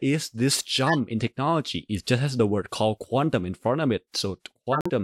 is this jump in technology. It just has the word called quantum in front of it. So quantum